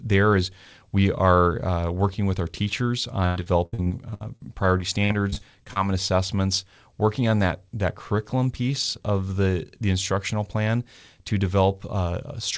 there is we are uh, working with our teachers on developing uh, priority standards, common assessments, working on that that curriculum piece of the the instructional plan to develop uh,